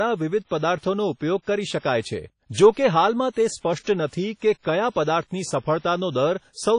ઘણા વિવિધ પદાર્થોનો ઉપયોગ કરી શકાય છે, જોકે હાલમાં તે સ્પષ્ટ નથી કે કયા પદાર્થની સફળતાનો દર